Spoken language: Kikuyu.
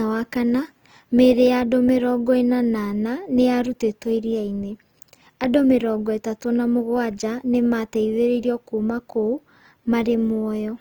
wa Wakana, mĩĩrĩ ya andũ mĩrongo ĩna na ana nĩ yarutetwo iria-inĩ. Andũ mĩrongo ĩtatu na mũgwanja nĩ maateithĩrĩirio kuuma kuo marĩ muoyo.